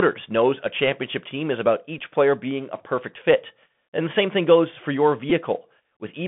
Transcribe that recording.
Motors knows a championship team is about each player being a perfect fit. And the same thing goes for your vehicle. With